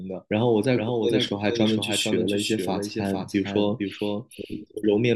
的。然后我在国内的时候还专门去学了一些法餐，比如说